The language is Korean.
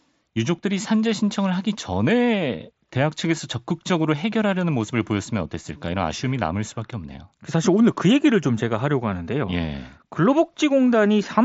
유족들이 산재 신청을 하기 전에 대학 측에서 적극적으로 해결하려는 모습을 보였으면 어땠을까 이런 아쉬움이 남을 수밖에 없네요. 사실 오늘 그 얘기를 좀 제가 하려고 하는데요. 예. 근로복지공단이